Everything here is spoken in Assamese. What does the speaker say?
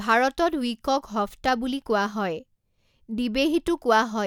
ভাৰতত ৱিকক হফ্তা বুলি কোৱা হয়, দ্বিবেহীতো কোৱা